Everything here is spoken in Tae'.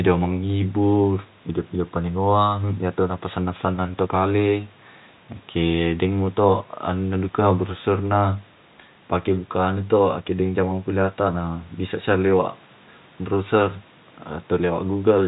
manghibur, video video palingoang, iya to na pasannang sannang to kale. Iyake dengni to, anunna duka brosurna pake buka anu to, pakei njaman kuliahta, na bisa ser lewat broser atau lewat gugel